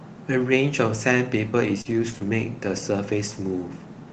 a range of sandpaper is used to make the surface smooth